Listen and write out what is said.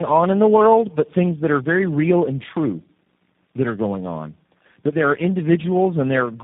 on in the world, but things that are very real and true that are going on. That there are individuals and there are